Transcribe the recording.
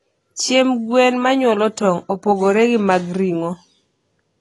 Chiemb gwen manyuolo tong opogore gi mag ringo